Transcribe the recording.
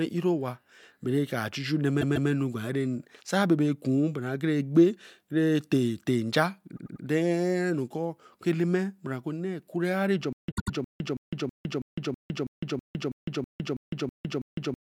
onnw kuraru jomaru